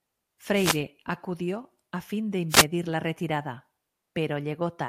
Freire acudió a fin de impedir la retirada, pero llegó